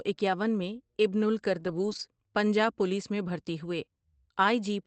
اکیاون میں ابن الکردبوس پنجاب پولیس میں بھرتی ہوئے ،آئی جی